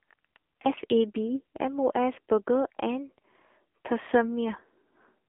F A B M O S Burger and Tresemme